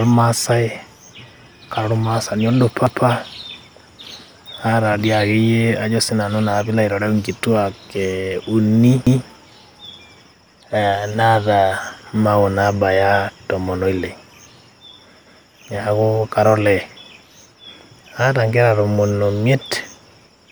ilmaasai, ara olmaasani odupa naata dii ake iyie ajo naa sii nanu pee ilo aitereu nkituak uni naata mawoo nabaya tomon oile. Niaku kara olee, aata nkera tomon omiet